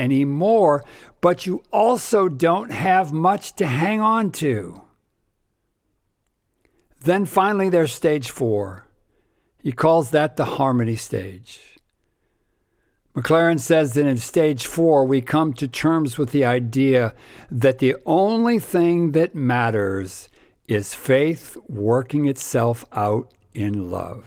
anymore, but you also don't have much to hang on to. Then finally, there's stage four. He calls that the harmony stage. McLaren says that in stage four, we come to terms with the idea that the only thing that matters is faith working itself out in